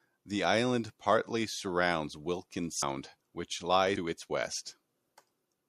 The island partly surrounds Wilkins Sound, which lies to its west.